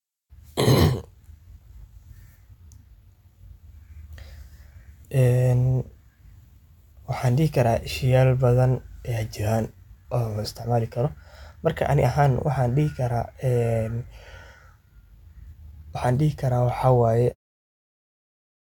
Een waxan dixi karaa sheyal badan aya jiran oo laisticmali karo, marka ani ahan waxan dixikaraa een wahandixikaraa waxa wayee gebta loshido